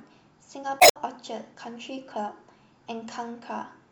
Singapore Orchid Country Club and Kangkar